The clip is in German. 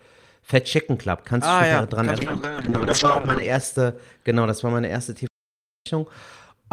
Fat Chicken Club. Kannst du ah, dich ja. noch daran erinnern? Noch erinnern? Genau, das war auch meine ne? erste, genau, das war meine erste TV-Aufzeichnung.